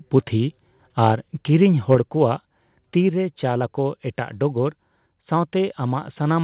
ᱯᱩᱛᱷᱤ, ᱟᱨ ᱠᱤᱨᱤᱧ ᱦᱚᱲ ᱠᱚᱣᱟᱜ ᱛᱤ ᱨᱮ ᱪᱟᱞ ᱟᱠᱚ ᱮᱴᱟᱜ ᱰᱚᱜᱚᱨ ᱥᱟᱣᱛᱮ ᱟᱢᱟᱜ ᱥᱟᱱᱟᱢᱟᱜ